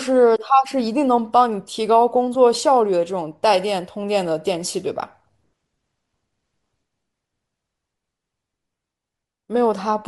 是它是一定能帮你提高工作效率的这种带电通电的电器，对吧？没有它不